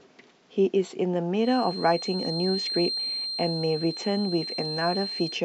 he is in the middle of writing A new script and may return with another feature